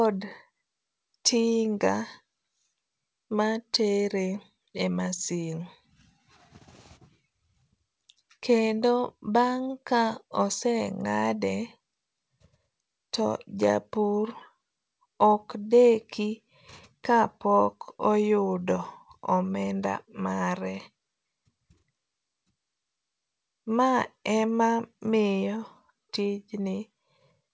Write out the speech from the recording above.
tinga matere e masin. Kendo bang' ka oseng'ade to japur ok deki kapok oyudo omenda mare. Ma emamiyo tijni